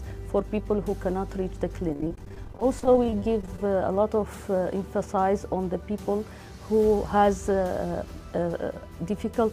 for people who cannot reach the clinic. Also we give a lot of emphasis on the people who has uh, uh, difficulty